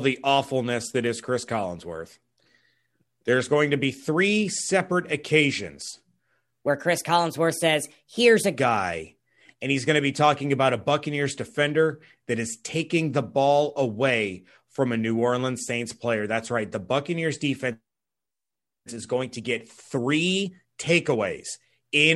the awfulness that is Chris Collinsworth, there's going to be three separate occasions where Chris Collinsworth says, Here's a guy. And he's going to be talking about a Buccaneers defender that is taking the ball away from a New Orleans Saints player. That's right. The Buccaneers defense is going to get three takeaways in